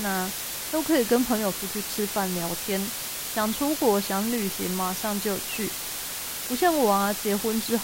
呐，都可以跟朋友出去吃饭聊天。想出国想旅行，马上就去，不像我啊。结婚之